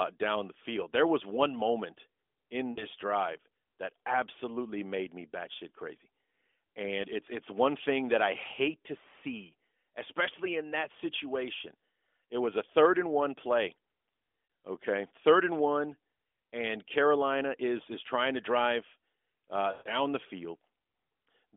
down the field. There was one moment in this drive that absolutely made me batshit crazy. And it's it's one thing that I hate to see especially in that situation. It was a third and one play. Okay, third and one, and Carolina is is trying to drive uh, down the field.